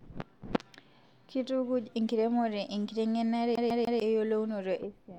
Kitukuj enkiremore enkitengenare eyolounoto esiai